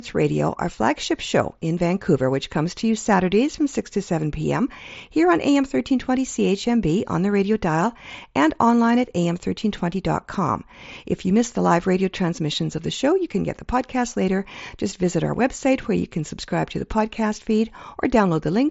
Roots Radio, our flagship show in Vancouver, which comes to you Saturdays from 6 to 7 p.m. here on AM 1320 CHMB on the radio dial and online at am1320.com. If you miss the live radio transmissions of the show, you can get the podcast later. Just visit our website where you can subscribe to the podcast feed or download the links,